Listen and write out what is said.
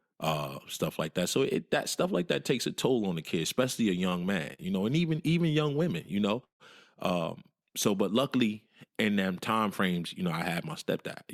uh, stuff like that. So it, that stuff like that takes a toll on the kid, especially a young man, you know, and even, even young women, you know? Um, so, but luckily in them time frames, you know, I had my stepdad,